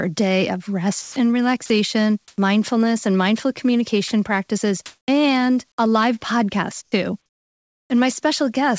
a day of rest and relaxation, mindfulness and mindful communication practices, and a live podcast too. And my special guest